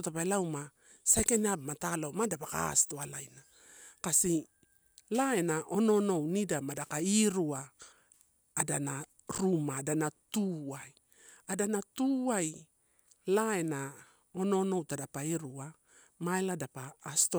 tape lauma, saikaina ma taalo ma dapaka a stoa laina, kasisi la ena ono onou nida madaka irua adana ruma ada na tuai. Ada na tuai la ena ono onou tadapa irua ma ela dapa astoalaina,